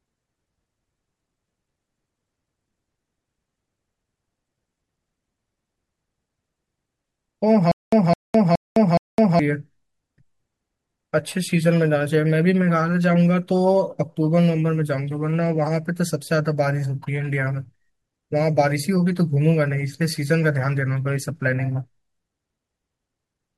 ओ है अच्छे सीजन में जाना चाहिए मैं भी मेघालय जाऊंगा तो अक्टूबर नवंबर में जाऊंगा वरना वहां पे तो सबसे ज्यादा बारिश होती है इंडिया में वहाँ बारिश ही होगी तो घूमूंगा नहीं इसलिए सीजन का ध्यान देना होगा इस सब प्लानिंग में